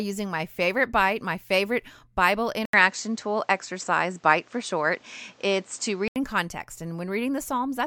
using my favorite bite, my favorite Bible interaction tool exercise, BITE for short. It's to read in context. And when reading the Psalms, that's